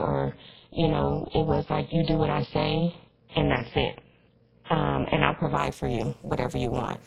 or you know it was like you do what i say and that's it um, and i'll provide for you whatever you want